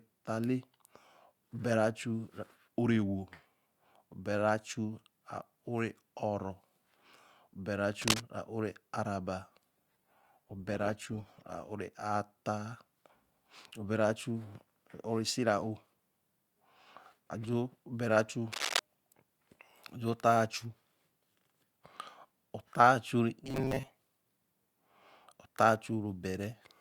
ttāa lēe bere a Chuu-rēe ā-ō re ē-wo bere a Chuu-rēe ā-ō re Ō-ro bere a Chuu-rēe ā-ō re āā raāba bere a Chuu-rēe ā-ō re āā ttaā bere a Chuu-rēe ā-ō re Sīe ra Ō aju O bere a chuu, aju ttaa chuu ttaā a-Chuu rēe nn̄e ttāā a-Chuu ree bere